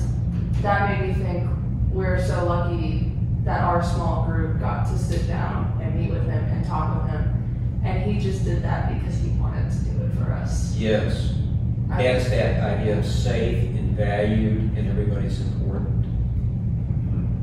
that made me think we're so lucky that our small group got to sit down and meet with him and talk with him. And he just did that because he wanted to do it for us. Yes. I- That's that idea of safe and valued and everybody's important.